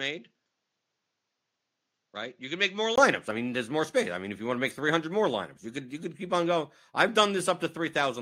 made. Right? You can make more lineups. I mean, there's more space. I mean, if you want to make 300 more lineups, you could you could keep on going. I've done this up to 3,000